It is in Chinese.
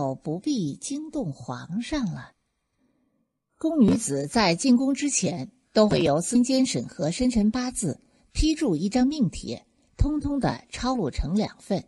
就不必惊动皇上了。宫女子在进宫之前，都会由司监审核生辰八字，批注一张命帖，通通的抄录成两份，